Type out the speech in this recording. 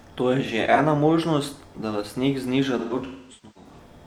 To je že ena možnost, da lastnik zniža davčno osnovo.